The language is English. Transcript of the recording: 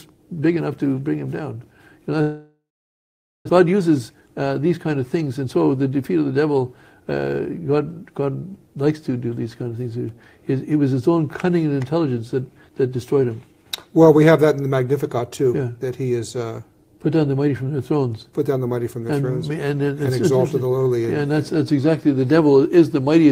big enough to bring him down and that's God uses uh, these kind of things, and so the defeat of the devil, uh, God, God likes to do these kind of things. His, it was his own cunning and intelligence that, that destroyed him. Well, we have that in the Magnificat too, yeah. that he is. Uh, put down the mighty from their thrones. Put down the mighty from their and, thrones. And, and, and, exalted the lowly. And, and that's, that's exactly the devil is the mightiest